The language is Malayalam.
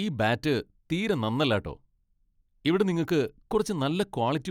ഈ ബാറ്റ് തീരെ നന്നല്ല ട്ടോ. ഇവിടെ നിങ്ങക്ക് കുറച്ച് നല്ല ക്വാളിറ്റി